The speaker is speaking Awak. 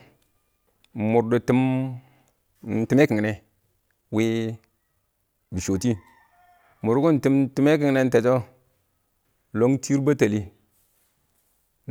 ɪng mʊr dɪ tɪm tɪmmɛ kɪngnɛ wɪ bɪ shɔtɪ. murkɪn tɪm tɪmmɛ ɪng tɛshɔ, lɔng tɪɪr bɛtɛlɪ ɪng